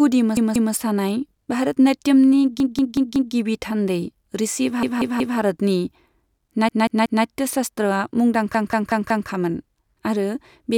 गुदि मोसानाय, भारत नाट्यमनि गिबि थान्दै, ऋषि भरतनि नाट्यशास्त्रआ मुंदांखामोन आरो